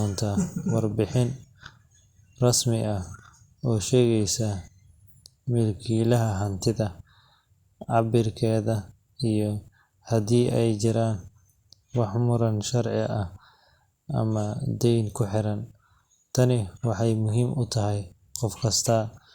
doontaa warbixin rasmi ah oo sheegaysa milkiilaha hantida, cabbirkeeda, iyo haddii ay jiraan wax muran sharci ah ama deyn ku xiran. Tani waxay muhiim u tahay qof kasta